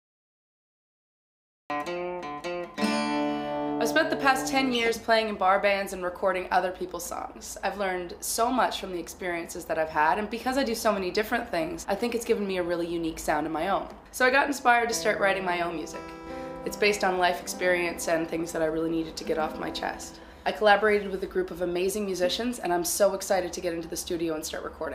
my I've spent the past 10 years playing in bar bands and recording other people's songs. I've learned so much from the experiences that I've had and because I do so many different things, I think it's given me a really unique sound of my own. So I got inspired to start writing my own music. It's based on life experience and things that I really needed to get off my chest. I collaborated with a group of amazing musicians, and I'm so excited to get into the studio and start recording.